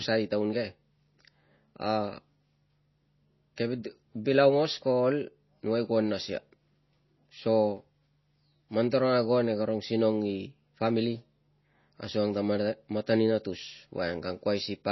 akusai i taun ke keve bil aungos ko ol numai kuo nas ia so man tarong ago nei karong sinong i famili asuang ta mana matan inatus woiang ka angkuai si